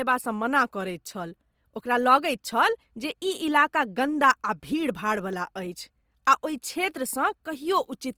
चलयबासँ मना करैत छल। ओकरा लगैत छल जे ई इलाका गन्दा आ भीड़ भाड़वला अछि आ ओहि क्षेत्रसँ कहियो उचित